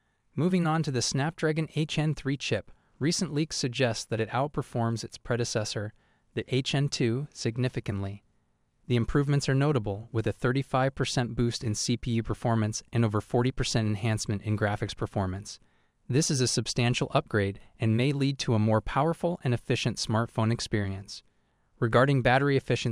Moving on to the Snapdragon 8 Gen 3 chip, recent leaks suggest that it outperforms its predecessor, the 8 Gen 2, significantly. The improvements are notable, with a 35% boost in CPU performance and over 40% enhancement in graphics performance. This is a substantial upgrade and may lead to a more powerful and efficient smartphone experience. Regarding battery efficiency,